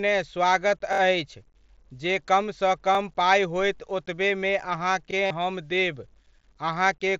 ने स्वागत अछि, जे कम सँ कम पाइ होयत ओतबेमे अहाँकेॅं हम देब अहाँकेँ